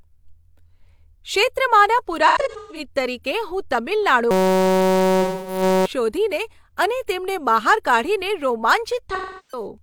ક્ષેત્રમાંના પુરાતત્વવિદ્ તરીકે, હું તમિલનાડુમાં શોધીને અને તેમને બહાર કાઢીને રોમાંચિત